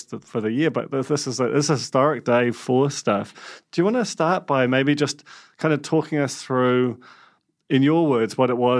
for the year, but this is a, this is a historic day for stuff. Do you want to start by maybe just kind of talking us through, in your words, what it was